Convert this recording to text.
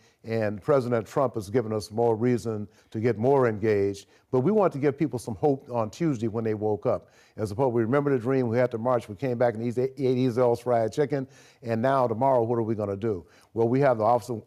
and President Trump has given us more reason to get more engaged. But we want to give people some hope on Tuesday when they woke up. As opposed, we remember the dream. We had to march. We came back and ate old fried chicken. And now tomorrow, what are we going to do? Well, we have the Office